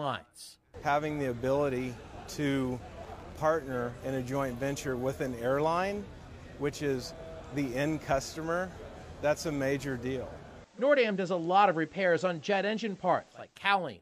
Airlines. Having the ability to partner in a joint venture with an airline, which is the end customer, that's a major deal. NORDAM does a lot of repairs on jet engine parts like cowlings,